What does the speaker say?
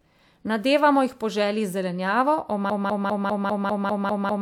Nadevamo jih po želji z zelenjavo,